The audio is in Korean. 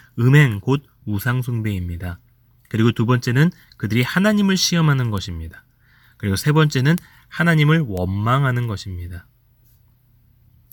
음행, 곧 우상숭배입니다. 그리고 두 번째는 그들이 하나님을 시험하는 것입니다. 그리고 세 번째는 하나님을 원망하는 것입니다.